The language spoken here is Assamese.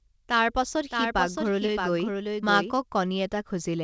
তাৰ পাছত সি পাগঘৰলৈ গৈ মাকক কণী এটা খুজিলে